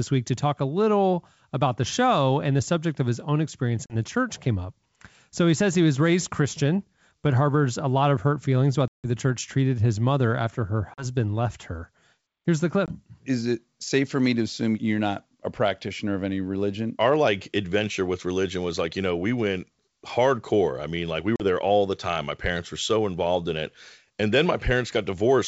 this week to talk a little about the show, and the subject of his own experience the church came up. So he says he was raised Christian, but harbors a lot of hurt feelings about the church treated his mother after her husband left her. Here's the clip. Is it safe for me to assume you're not a practitioner of any religion? Our like adventure with religion was like, you know, we went hardcore. I mean, like we were there all the time. My parents were so involved in it. And then my parents got divorced